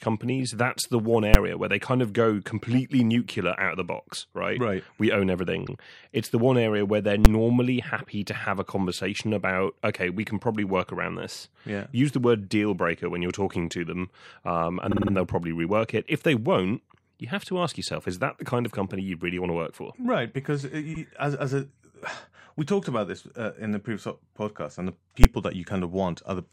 companies, that's the one area where they kind of go completely nuclear out of the box, right? Right. We own everything. It's the one area where they're normally happy to have a conversation about, okay, we can probably work around this. Yeah. Use the word deal breaker when you're talking to them, um, and they'll probably rework it. If they won't, you have to ask yourself: Is that the kind of company you really want to work for? Right, because it, eh, as as a we talked about this uh, in the previous podcast, and the people that you kind of want are the,